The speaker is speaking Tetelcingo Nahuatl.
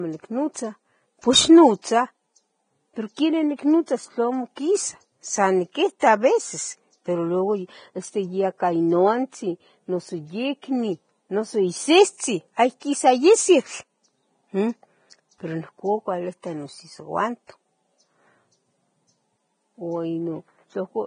nicnotza pos ixnotza, ¿Pero quenih nicnotzas tlamo quisa san niquita a veces? Pero luego ya este ya cah inontzin, noso yicnih, noso isihtzin ayic quisa iset, umm pero nouhco cuali niquita non sisiuantoh. Ua ino tlaohco